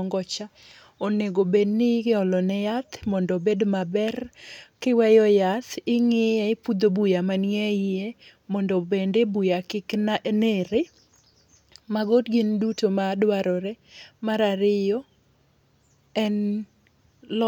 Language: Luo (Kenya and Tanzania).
madongocha, onego bed ni iolo ne yath, mondo obed maber. Kiweyo yath, ingíye, ipudho buya manie iye, mondo bende buya kik, kik nere. Mago gin duto ma dwarore. Mar ariyo en